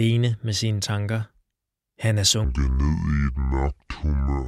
alene med sine tanker. Han er sunket ned i et mørkt humør,